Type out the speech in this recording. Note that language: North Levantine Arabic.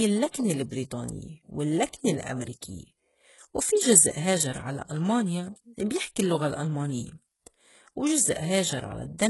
اللّكنة البريطانيّة واللّكنة الأمريكيّة، وفي جزء هاجر على ألمانيا بيحكي اللُّغة الألمانيّة، وجزء هاجر على